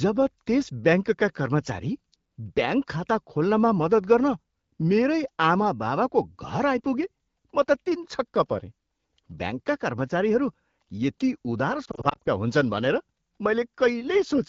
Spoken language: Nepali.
जब त्यस ब्याङ्कका कर्मचारी ब्याङ्क खाता खोल्नमा मद्दत गर्न मेरै आमाबाबाको घर आइपुगे म त तिनछक्क परेँ। ब्याङ्कका कर्मचारीहरू यति उदार स्वभावका हुन्छन् भनेर मैले कहिल्यै